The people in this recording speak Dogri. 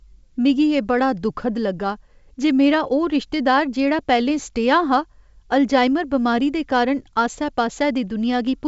मिगी एह् बड़ा दुखद लग्गा जे मेरा ओह् रिश्तेदार जेह्ड़ा पैह्लें सटेहा हा, अल्जाइमर बमारी दे कारण आस्सै पास्सै दी दुनिया गी